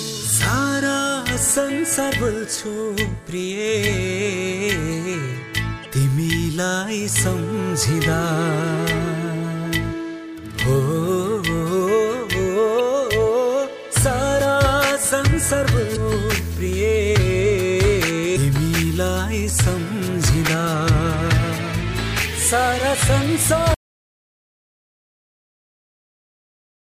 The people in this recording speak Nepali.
संसार बोल्छु प्रिय तिमीलाई सम्झिँदा हो सारा संसार बोल्छु प्रिय तिमीलाई सम्झिँदा सारा संसार तिमीलाई